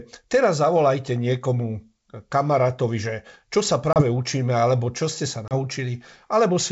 teraz zavolajte niekomu kamarátovi, že čo sa práve učíme, alebo čo ste sa naučili, alebo si